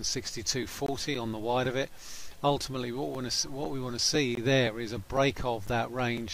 and 6240 on the wide of it. Ultimately what we want to see there is a break of that range